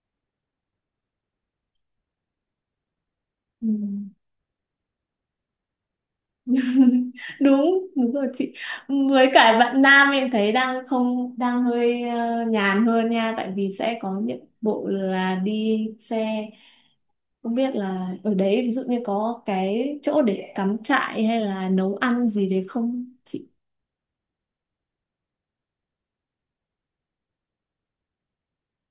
Ừ. đúng đúng rồi chị với cả bạn nam em thấy đang không đang hơi ờ, nhàn hơn nha tại vì sẽ có những bộ là đi xe không biết là ở đấy ví dụ như có cái chỗ để cắm trại hay là nấu ăn gì đấy không chị